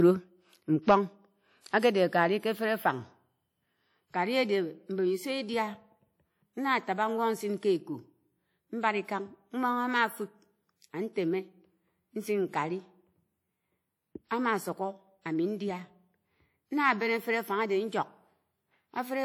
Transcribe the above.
ñkpo̱n ãkèdé ñkali ké ãfele āfàṉg, ñkalī āde, m̃bem̃iso̱ ẽdia, ña tãbã nwo̱n ñsin kẽ eko̱, m̃baḻa ikãn, mmo̱n ãmãfũd ãtem̄e, ñsin nkalí, ãmas̄uko̱ ami ndia̱ nna ben afele afang a̱de ñjuk, ãfelé